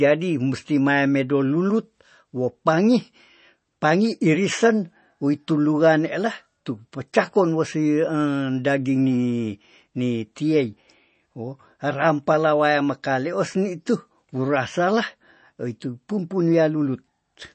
jadi mustimae medolulut wopangi pangi irisen wi tulua nela tu pecahkon wesih daging ni ni tiey woh rampa lawaye mekale osnituh rulah salah woitu pumpun lialulut